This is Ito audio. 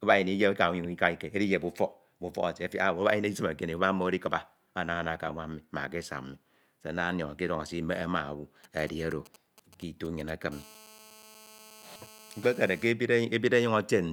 ika idiyep ufọk me ufọk etie diedie ubak ini isim ekineyi ubak mmo edikiba ke esa ma kanwa se ndade ndiọñọ ke edọñ esimeñe ma owu kitu nnyin eke mkpekre ke ebid ọnyuñ etie